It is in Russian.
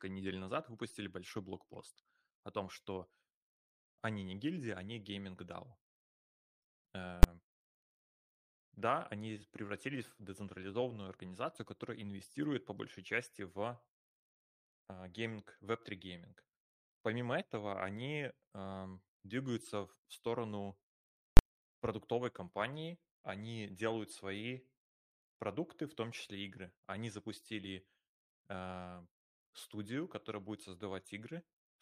недель назад, выпустили большой блокпост о том, что они не гильдия, они Gaming DAO. Э, да, они превратились в децентрализованную организацию, которая инвестирует по большей части в а, гейминг, веб-3 гейминг. Помимо этого, они э, двигаются в сторону продуктовой компании, они делают свои продукты, в том числе игры. Они запустили э, студию, которая будет создавать игры